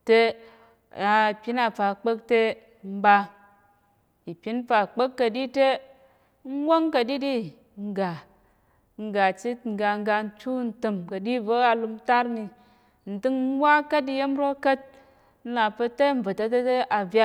te a, ìpin a fa kpa̱k te, ḿɓa. Ìpin fa kpa̱k ka̱ ɗi te n ɓa n wóng ka̱ ɗiɗi, n ga n ga n chit n ga n ga n chu, n təm kaɗi alum tar mi, ndəng n wa ka̱t iya̱m ro ka̱t n là pa̱ te nva̱ ta̱ te te avyál